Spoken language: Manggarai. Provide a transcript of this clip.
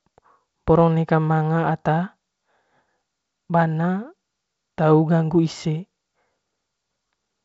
poro neka ata bana tau gangu ise